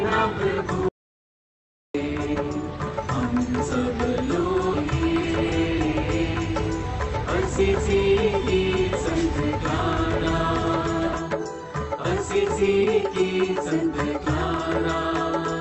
प्रभु